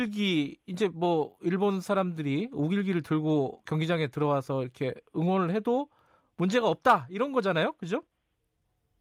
우길기 이제 뭐 일본 사람들이 우길기를 들고 경기장에 들어와서 이렇게 응원을 해도 문제가 없다 이런 거잖아요, 그죠?